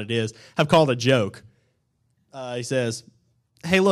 it is, have called a joke. Uh, he says, Hey, look,